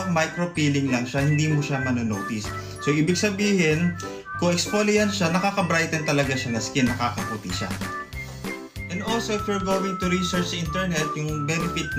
micro-peeling lang siya, hindi mo siya manonotice. So, ibig sabihin, kung exfoliant siya, nakaka-brighten talaga siya ng skin, nakakaputi siya. And also, if you're going to research sa internet, yung benefit